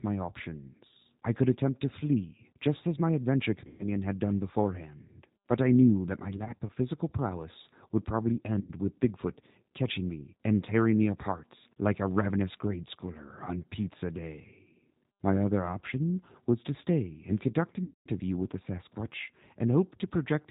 my options. I could attempt to flee, just as my adventure companion had done beforehand, but I knew that my lack of physical prowess would probably end with Bigfoot catching me and tearing me apart like a ravenous grade schooler on pizza day. My other option was to stay and conduct an interview with the Sasquatch and hope to project